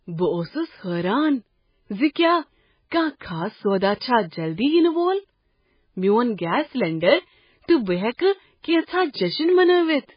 بہٕ اوسُس حٲران زِ کیا کانٛہہ خاص سودا چھا جلدی ینہٕ وول۔ میٛون گیس سلنڈر تہٕ بہٕ ہیكہٕ كینژھاہ جشن منٲوتھ۔!